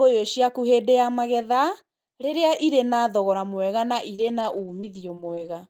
ngũyũ ciaku hĩndĩ ya magetha rĩrĩa irĩ na thogora mwega na irĩ na uumithio mwega.